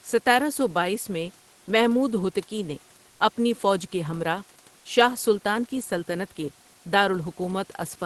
ستارہ سو بایس میں محمود ہوتکی نے اپنی فوج کے ہمراہ شاہ سلطان کی سلطنت کے دار الحکومت اصفہان